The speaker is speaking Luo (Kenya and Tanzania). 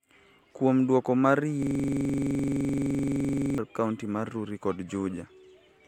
kuom duoko mar kaonti ma Rurii kod Juja,